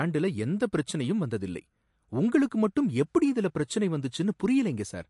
பிராண்டுல எந்தப் பிரச்சினையும் வந்ததில்லை. உங்களுக்கு மட்டும் எப்படி இதுல பிரச்சினை வந்துச்சுன்னு புரியலைங்க சார்.